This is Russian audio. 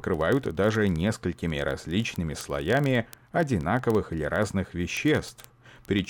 покрывают даже несколькими различными слоями одинаковых или разных веществ,